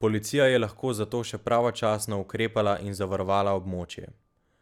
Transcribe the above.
Policija je lahko zato še pravočasno ukrepala in zavarovala območje.